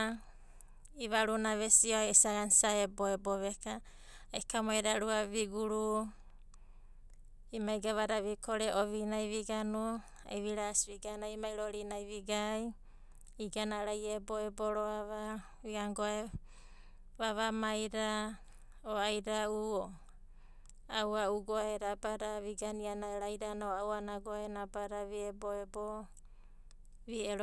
I'ivaruna vesia isa gana isa eboeboe veka, ai kaumaida rua viguru, emai gavada vikore ovinai, ai vira'asi vigana emai rorinai vigai igana ro'ava ieboebo ro'ava, vigana vavamaida o aida'u o aua'u goaedada. Vigana era iana aidana o auana goaena abada vi eboeebo vi ero